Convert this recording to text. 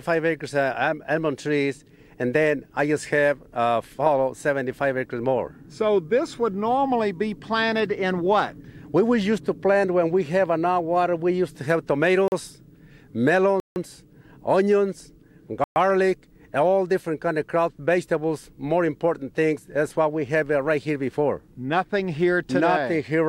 acres of uh, almond trees, and then I just have uh, follow 75 acres more. So this would normally be planted in what? We was used to plant when we have enough water. We used to have tomatoes, melons, onions, garlic, all different kind of crop, vegetables, more important things. That's what we have right here before. Nothing here today. Nothing here